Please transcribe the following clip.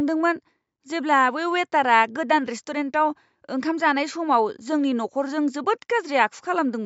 जोंदोंमोन जेब्ला बे वेटारआ गोदान रेस्टुरेन्टाव ओंखाम जानाय समाव जोंनि नखरजों जोबोद गाज्रि आखु खालामदोंमोन!